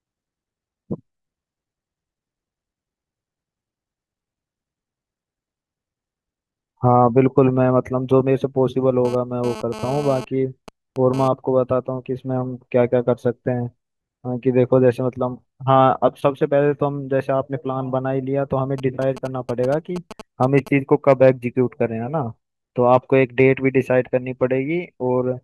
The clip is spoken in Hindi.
हाँ बिल्कुल मैं मतलब जो मेरे से पॉसिबल होगा मैं वो करता हूँ बाकी और मैं आपको बताता हूँ कि इसमें हम क्या क्या कर सकते हैं हाँ कि देखो जैसे मतलब हाँ अब सबसे पहले तो हम जैसे आपने प्लान बना ही लिया तो हमें डिसाइड करना पड़ेगा कि हम इस चीज़ को कब एग्जीक्यूट करें है ना तो आपको एक डेट भी डिसाइड करनी पड़ेगी और